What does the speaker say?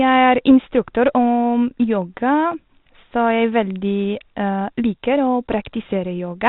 Jeg er instruktør om yoga, så jeg veldig liker å praktisere yoga.